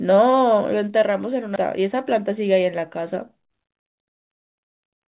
No, lo enterramos en una planta y esa planta sigue ahí en la casa.